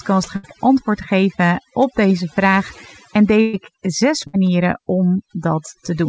podcast ga ik antwoord geven op deze vraag en deel ik zes manieren om dat te doen.